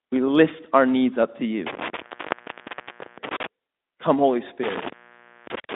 We lift our needs up to you. Come, Holy Spirit.